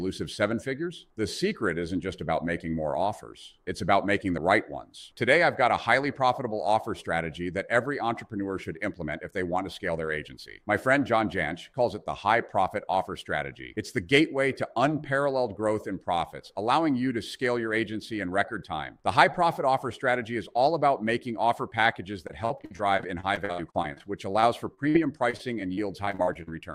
elusive seven figures? The secret isn't just about making more offers, it's about making the right ones. Today, I've got a highly profitable offer strategy that every entrepreneur should implement if they want to scale their agency. My friend John Jantsch calls it the high profit offer strategy. It's the gateway to unparalleled growth and profits, allowing you to scale your agency in record time. The high profit offer strategy is all about making offer packages that help you drive in high value clients, which allows for premium pricing and yields high margin